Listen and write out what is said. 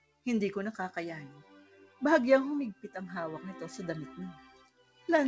hindi ko nakakayanin. Bahagyang humigpit ang hawak nito sa damit niya.